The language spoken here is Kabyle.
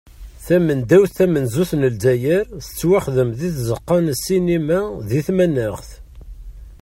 Tamendawt tamenzut n Lezzayer tettwaxdem di tzeqqa n sinima di tmanaɣt.